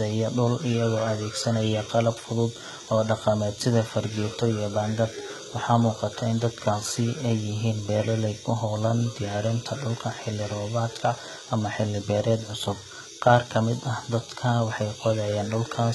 qodaya dhul iyagoo adeegsanaya qalab fudud oo dhaqameed sida fargeeto iyo baangad. Waxaa muuqata in dadkaasi ay yihiin beeraley ku howlan diyaarinta dhulka xilli roobaadka ama xilli beereed cusub. Qaar ka mid ah dadka waxay qodayaan dhulka